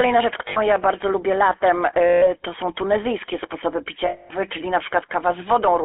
kolejna rzecz, którą ja bardzo lubię latem, y, to są tunezyjskie sposoby picia kawy, czyli na przykład kawa z wodą